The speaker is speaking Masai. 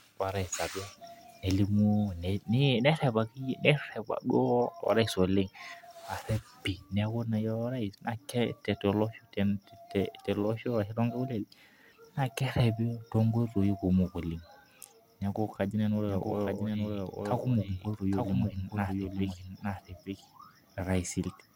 eraais atua, nelimu nerep duo orais oleng, areep pii, naaku ore naa ira orais te ale losho ocheta nkaulele, naa kerepi to nkoitoi kumok oleng, naaku kajo nanu ore, kakumok nkoitoi oleng naarepieki iraisi